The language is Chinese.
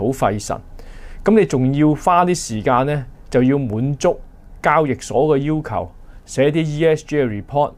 費神。咁你仲要花啲時間咧，就要滿足交易所嘅要求。寫啲 ESG 嘅 report，